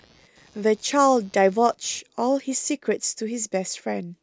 the child divulged all his secrets to his best friend